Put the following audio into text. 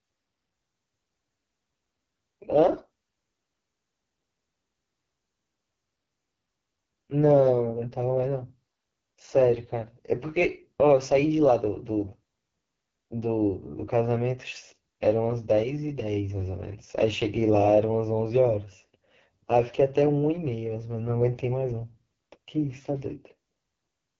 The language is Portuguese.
Hã? Não, eu não aguentava mais não. Sério, cara. É porque, ó, eu saí de lá do, do, do, do casamento, eram umas 10 e 10 mais ou menos. Aí cheguei lá, eram umas 11 horas. Aí eu fiquei até 1 e meia, mas não aguentei mais não. Que isso, tá doido?